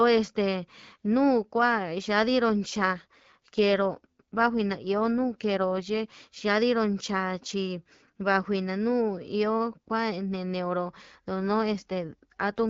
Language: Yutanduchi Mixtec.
este nuu kua yandinró cha'a, knero njuijina iho kenró e ndachinro chachi njuina nuu iho njuan ne neonró, ndono este atunka